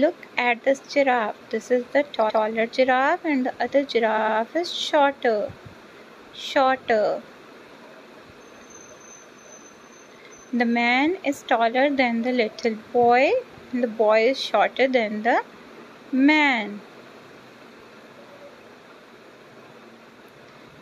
look at this giraffe this is the taller giraffe and the other giraffe is shorter shorter The man is taller than the little boy, the boy is shorter than the man.